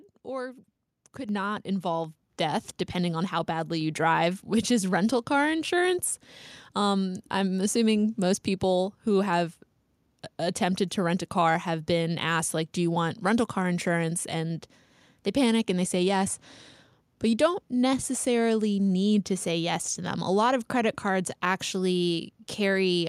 or could not involve death, depending on how badly you drive, which is rental car insurance. Um, I'm assuming most people who have attempted to rent a car have been asked, like, do you want rental car insurance? And they panic and they say yes. But you don't necessarily need to say yes to them. A lot of credit cards actually carry